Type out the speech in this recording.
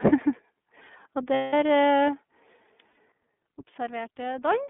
Og der observerte jeg dans.